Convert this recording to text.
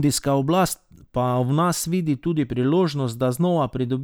oblast pa v nas vidi tudi priložnost, da znova pridobijo